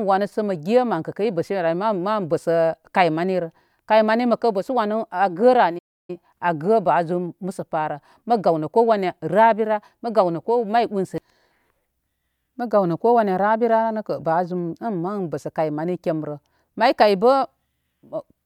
wanu sə mə ge mən kə in bəsinra ay kə mən bəsə kam ma nirə. Kayməni məkə bəsu wənə a gərə ani, agə ba zum məsəparə. Mə gaw nə ko wana rabira mə gaw nə ko wana rabira nəkə ba zum in mən bəsə kay mani kemrə. May kay bə